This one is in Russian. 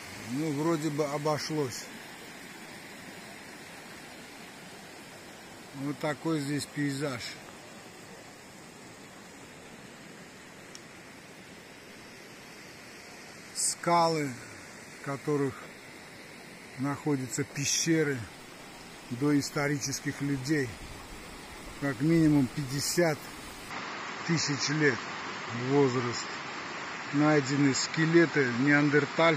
Ну, вроде бы обошлось. Вот такой здесь пейзаж. скалы, в которых находятся пещеры до исторических людей, как минимум 50 тысяч лет возраст. Найдены скелеты неандертальцев